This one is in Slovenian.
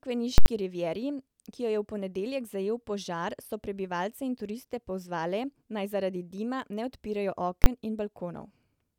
crikveniški rivieri, ki jo je v ponedeljek zajel požar, so prebivalce in turiste pozvale, naj zaradi dima ne odpirajo oken in balkonov.